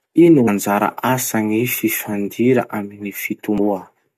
Ino gn'anjara asan'ny fifandira amin'ny fitomboa?